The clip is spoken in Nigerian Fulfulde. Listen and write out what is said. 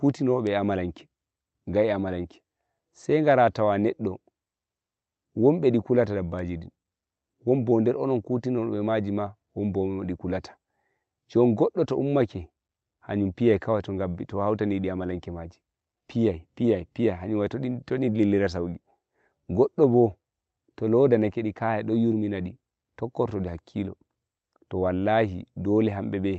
kutiniroɓe e amalanke nga'i amalanke hei ngara tawa nedɗo won ɓe godɗo to ummake hayum fiyai kawai gabbi to hauta amalanke maji fiyai fiyai fiyai hanjum wai to ɗi dillira sauki goddo bo to lodake di kaya don yurmina ɗi don tokkoroɗi hakkilo to wali ayi dole hambe be